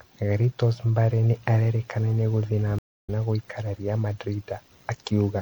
Garitos Mbale nĩ arakena nĩ gũthiĩ nambere gũikara Ri Mandrinda, akiuga